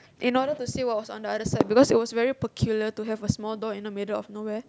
in order to see what was on the other side because it was very peculiar to have a small door in the middle of nowhere